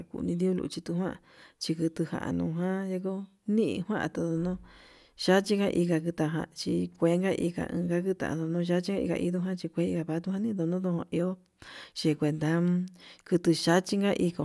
ndakuni ndio luchi tuján chikuu tujanu ján dno nii kuan tudunuu yachinga kuta inka kuachí, kuenta inka itanduu yachi inka indu jan chikue nakuan anduanii ndudu iho xhi kuenta uku yachinga iko'ó